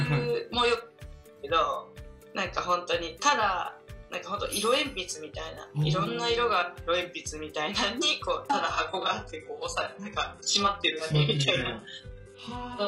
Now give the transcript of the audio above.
もよくけど、なんか本当にただなんか本当色鉛筆みたいな、いろんな色が色鉛筆みたいなにこうただ箱があってこう押さなんか閉まってるだけみたいな。は